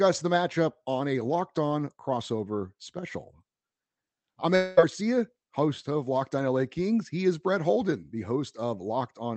the matchup on a Locked On crossover special. I'm Garcia, host of Locked On LA Kings. He is Brett Holden, the host of Locked On